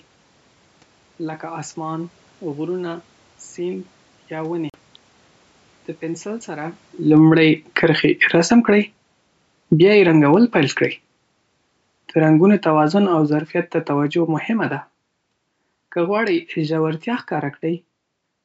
لکه آسمان، غرونه، سیند یا ونې. د پنسل سره لومړنۍ کرښې رسم کړئ، بیا یې رنګول پیل کړئ. د رنګونو توازن او ظرافت ته توجه مهمه ده. که غواړئ ژورتیا ښکاره کړئ،